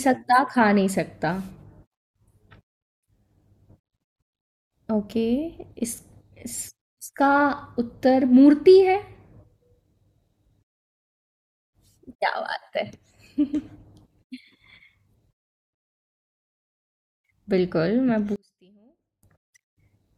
सकता, खा नहीं सकता। ओके, इस इस इसका उत्तर मूर्ति है? क्या बात है! बिल्कुल, मैं पूछती हूँ